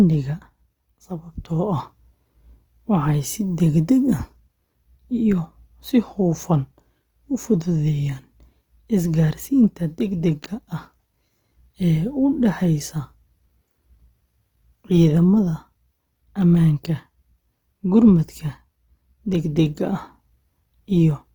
amniga sababtoo ah waxay si degdeg ah iyo hufan u fududeeyaan isgaarsiinta degdegga ah ee u dhexeysa ciidamada ammaanka, gurmadka degdegga ah, iyo